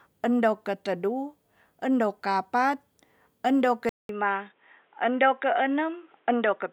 endo ketedu, endo kapat, endo kedima, endo keenem, endo